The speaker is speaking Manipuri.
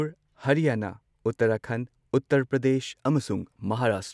ꯍꯔꯤꯌꯥꯅꯥ, ꯎꯇ꯭ꯔꯈꯟ, ꯎꯇꯔ ꯄ꯭ꯔꯗꯦꯁ ꯑꯃꯁꯨꯡ ꯃꯍꯥꯔꯥꯁꯇ꯭ꯔꯥ꯫